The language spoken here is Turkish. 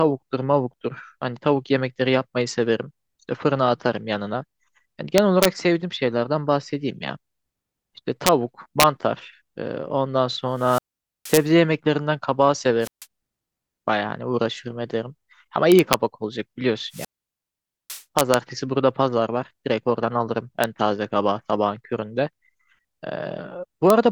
tavuktur mavuktur. Hani tavuk yemekleri yapmayı severim. İşte fırına atarım yanına. Yani genel olarak sevdiğim şeylerden bahsedeyim ya. İşte tavuk, mantar, e, ondan sonra yemeklerinden kabağı severim. Bayağı hani uğraşırım ederim. Ama iyi kabak olacak biliyorsun pazartesi burada pazar var. Direkt oradan alırım en taze kabağı sabahın köründe. Ee, bu arada